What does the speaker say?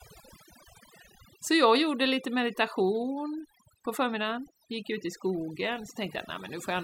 Så jag gjorde lite meditation på förmiddagen, gick ut i skogen, så tänkte jag nej men nu får jag